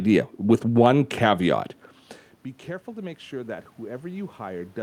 idea with one caveat. Be careful to make sure that whoever you hire